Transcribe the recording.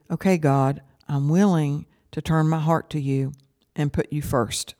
okay, God, I'm willing to turn my heart to you and put you first.